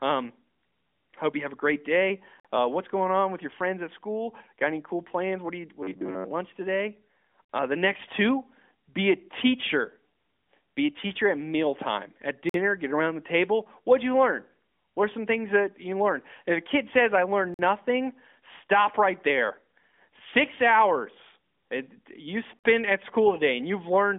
Um, Hope you have a great day. Uh, what's going on with your friends at school? Got any cool plans? What are you, what are you doing at lunch today? Uh, the next two, be a teacher. Be a teacher at mealtime. At dinner, get around the table. What'd you learn? What are some things that you learned? If a kid says, I learned nothing, stop right there. Six hours you spent at school today and you've learned